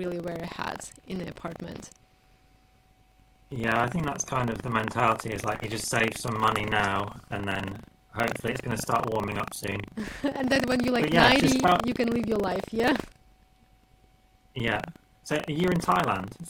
really wear a hat in the apartment. Yeah, I think that's kind of the mentality. Is like you just save some money now, and then hopefully it's going to start warming up soon. and then when you're like yeah, 90, about... you can live your life, yeah? Yeah. So you're in Thailand, is